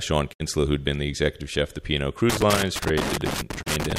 Sean Kinsler, who'd been the executive chef of the P&O Cruise Lines, traded in, trained in